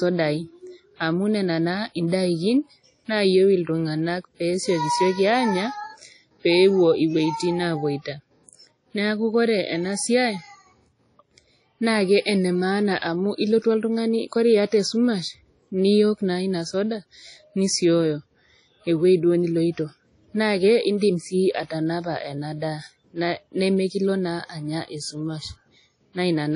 sidai, amu nena naa indaiki naayiou iltung'ana pee esiokisioki aanya, peewuo inwuetin napuoita. Neaku ore ena siai naake ene maana enkarake ilotu oltung'ani ore iata esumash niook naa ina soda nosioyo ewueji duo niloito. Naake indim sii atanapa ena daa nekilo naa Anya esumash, naa ina